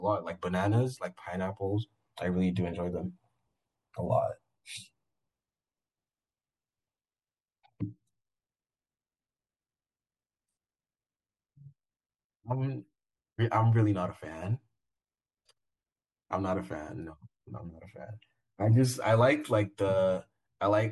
lot, like bananas, like pineapples. I really do enjoy them a lot. I'm re- I'm really not a fan. I'm not a fan. No, I'm not a fan. I just I like like the I like